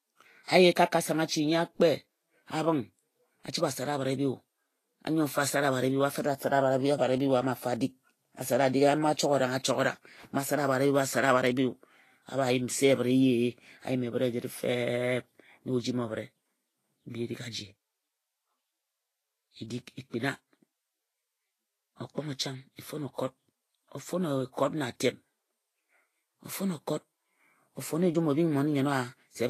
a ye ka ka sanghachi anyi a kpe a bhong a chibhe a sara abhat-i-biyu nnyo nfo a sare abhat biyu ama afo a dik a sara a dik, mma a chok orang a chok orang mma a sara abhati-biyu a sara abhati-buya. A bha yim se ebhǝt eye e, a yim ebhǝe ajǝre fep na ojimi obhǝre mbi erik aji. E dik e kpina, okponghe chang e fon okot e fon okot na atem e fon okot ofon ejum obhing mmon-i-nnyen owa se